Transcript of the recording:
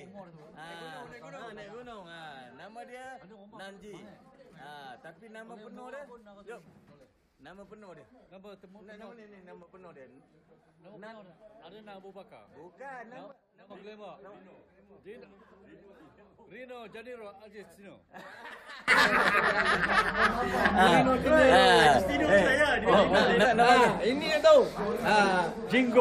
Ha. naik gunung, naik gunung. Ha, ha nama dia Nanji. Eh. Ha, tapi nama penuh dia. Jom. Nama penuh dia. Nama temu nama, nama, nama, nama, nama penuh dia. Nama penuh Ada nama Abu Bakar. Bukan nama nama, nama, nama Rino. Rino. Rino jadi Ro Aziz Cino. Ah. Ah. Eh. Oh, nama nama ah, aku. Ini yang tahu. Ha, ah, Jingo